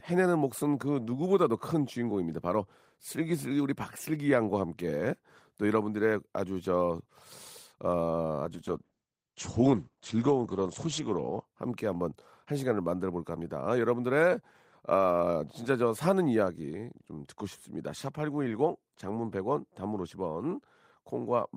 해내는 몫은 그 누구보다도 큰 주인공입니다. 바로 슬기슬기 우리 박슬기 양과 함께 또 여러분들의 아주 저, 어, 아주 저 좋은 즐거운 그런 소식으로 함께 한번 한 시간을 만들어 볼까 합니다. 여러분들의 아, 진짜 저 사는 이야기 좀 듣고 싶습니다. 샵8910 장문 100원, 단문 50원. 콩과